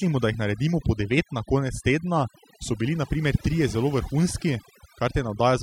da jih naredimo po devet na konec tedna, so bili na primer trije zelo vrhunski, kar te navdaja